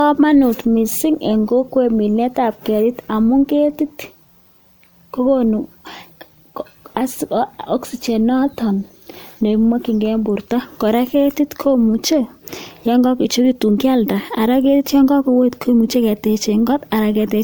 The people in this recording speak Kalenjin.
komonut missing en kokwet minetap ketik amun ketit kogonu kabuset noton nekimokyiken en borto kora ketit komuche Yoon kakorechekitun kialda Ara ketit Yoon koet komuche ketechen koot anan kengoten